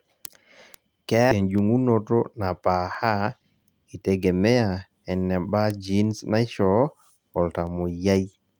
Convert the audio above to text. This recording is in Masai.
keeta ejungunoto napaaha itegemea eneba genes naishoo oltamoyiai